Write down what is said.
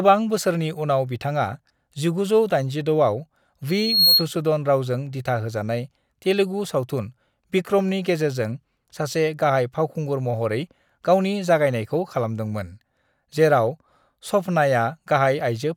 "गोबां बोसोरनि उनाव बिथाङा 1986आव वी. मधुसूदन रावजों दिथा होजानाय तेलुगु सावथुन विक्रमनि गेजेरजों सासे गाहाय फावखुंगुर महरै गावनि जागायनायखौ खालामदोंमोन, जेराव श'भनाया गाहाय आयजों